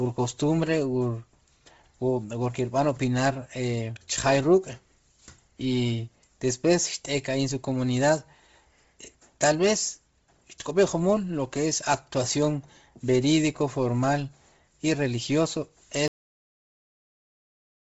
wur kostumbre kb'an opinar chjay ruuk' y despues xt'ek ahi' en su komunidad talvez xtk'ob'ik jumuul lo ke es actuación verídico formal y religioso